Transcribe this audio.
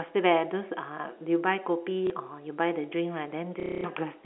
plastic bag those uh you buy kopi or you buy the drink right this of plastic